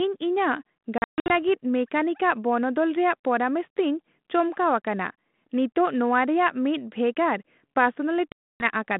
ᱤᱧ ᱤᱧᱟᱹᱜ ᱜᱟᱹᱰᱤ ᱞᱟᱹᱜᱤᱫ ᱢᱮᱠᱟᱱᱤᱠ ᱟᱜ ᱵᱚᱱᱚᱫᱚᱞ ᱨᱮᱭᱟᱜ ᱯᱚᱨᱟᱢᱚᱥ ᱛᱮᱧ ᱪᱚᱢᱠᱟᱣ ᱟᱠᱟᱱᱟ ᱾ ᱱᱤᱛ ᱱᱚᱣᱟ ᱨᱮᱭᱟᱜ ᱢᱤᱫ ᱵᱷᱮᱜᱟᱨ ᱯᱟᱨᱥᱳᱱᱟᱞᱤᱴᱤ ᱟᱠᱟᱫᱟ